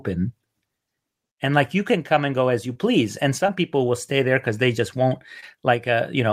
open and like you can come and go as you please and some people will stay there because they just won't like a uh, you know